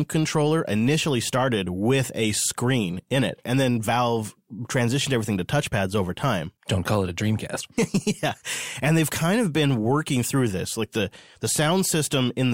controller initially started with a screen in it and then Valve transitioned everything to touchpads over time. Don't call it a Dreamcast. yeah. And they've kind of been working through this. Like the, the sound system in